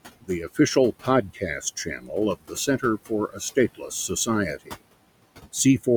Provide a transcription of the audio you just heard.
the official podcast channel of the Center for a Stateless Society.